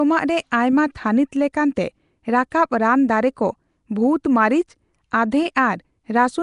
ᱡᱚᱢᱟᱜᱼᱨᱮ ᱟᱭᱢᱟ ᱛᱷᱟᱹᱱᱤᱛ ᱞᱮᱠᱟᱱᱛᱮ ᱨᱟᱠᱟᱵᱚᱺ ᱨᱟᱱ ᱫᱟᱨᱮᱠᱚ, ᱵᱷᱩᱛ ᱢᱟᱨᱤᱪ, ᱟᱫᱷᱮ ᱟᱨ ᱨᱟᱹᱥᱩᱱ